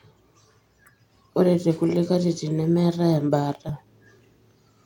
ore tekulie katitin nemeetae ebaata.